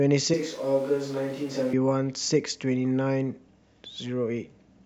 twenty six August nineteen seventy one six twenty nine zero eight